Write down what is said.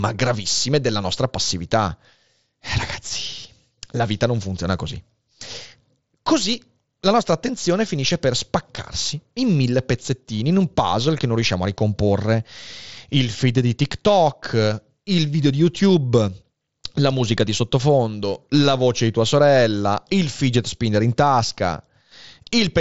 ma gravissime, della nostra passività. Eh, ragazzi, la vita non funziona così. Così la nostra attenzione finisce per spaccarsi in mille pezzettini, in un puzzle che non riusciamo a ricomporre. Il feed di TikTok, il video di YouTube, la musica di sottofondo, la voce di tua sorella, il fidget spinner in tasca, il